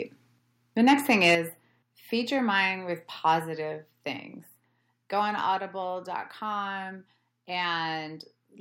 The next thing is feed your mind with positive things. Go on audible.com and